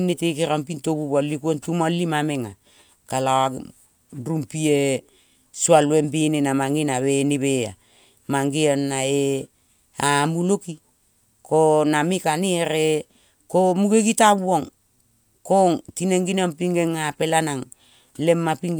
nete keriong ping tovumol i kuong tumol ima meng-a kala rumpi-e sualve be-me-na mange nave ne mea. Mangeong nae-a muloki ko name kane ere ko muge gitavong kong tineng geniong pinge gengapela nang le ma ping